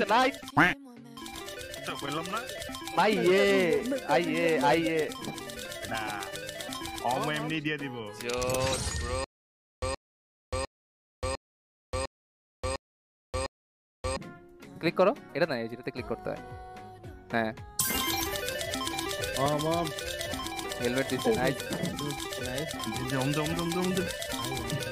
nice তো বললাম না ভাই A I A I A না অম এমনি দিয়ে দিব জোস ব্রো ক্লিক করো এটা না এই যেটাতে ক্লিক করতে হয় হ্যাঁ অম অম হেলমেট দিছে নাইস নাইস জম জম জম জম জম